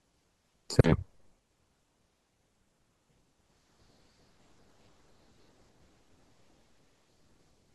Sí,